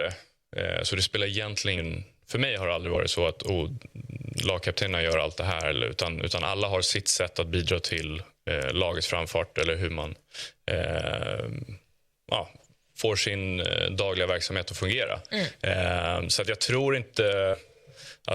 så det spelar egentligen ingen för mig har det aldrig varit så att oh, lagkaptenerna gör allt det här. Eller, utan, utan alla har sitt sätt att bidra till eh, lagets framfart eller hur man eh, ja, får sin eh, dagliga verksamhet att fungera. Mm. Eh, så att jag tror inte